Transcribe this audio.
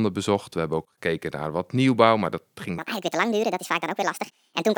bezocht. We hebben ook gekeken naar wat nieuwbouw, maar dat ging dan eigenlijk weer te lang duren. Dat is vaak dan ook weer lastig. En toen